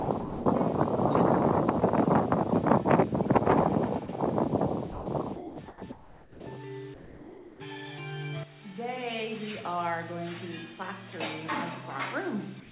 master in our room.